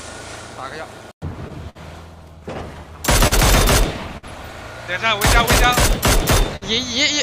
打个药。点上，回枪，回枪，一，一，一。